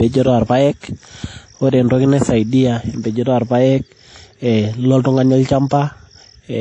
empejore oorpaek .ore entoki naisaidia empejore oorpaek naa ee ilo oltungani olchamba ee